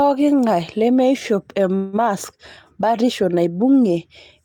pooki ng'ae lemeishop e maask batisho naibung'ie